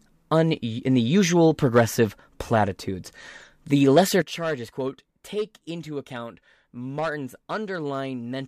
un- in the usual progressive platitudes. The lesser charges quote take into account Martin's underlying